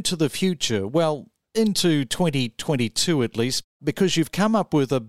into the future. Well, into 2022 at least, because you've come up with a